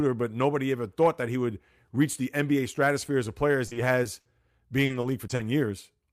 but nobody ever thought that he would reach the NBA stratosphere as a player as he has being in the league for 10 years